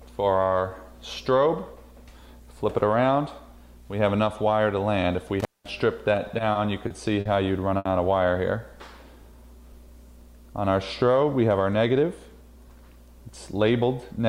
for our strobe, flip it around. We have enough wire to land. If we stripped that down, you could see how you'd run out of wire here. On our strobe, we have our negative. It's labeled